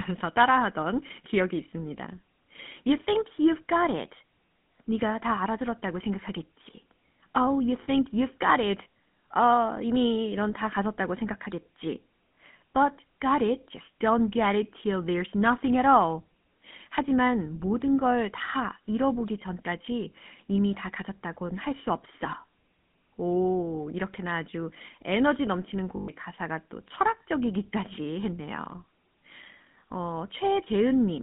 이러면서 따라하던 기억이 있습니다. You think you've got it. 네가 다 알아들었다고 생각하겠지. Oh, you think you've got it. 어, 이미 넌 다 가졌다고 생각하겠지. But got it, just don't get it till there's nothing at all. 하지만 모든 걸 다 잃어보기 전까지 이미 다 가졌다곤 할 수 없어. 오, 이렇게나 아주 에너지 넘치는 곡의 가사가 또 철학적이기까지 했네요. 어, 최재은님.